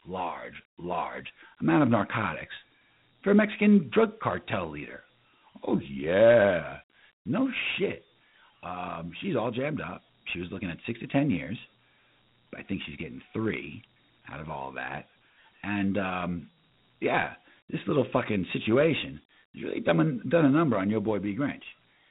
large, large amount of narcotics for a Mexican drug cartel leader. Oh, yeah. No shit. Um, she's all jammed up. She was looking at six to 10 years. I think she's getting three out of all that. And um, yeah, this little fucking situation has really done, done a number on your boy B. Grinch.